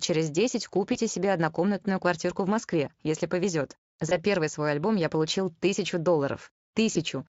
через 10 купите себе однокомнатную квартирку в Москве, если повезет. За первый свой альбом я получил тысячу долларов. Тысячу.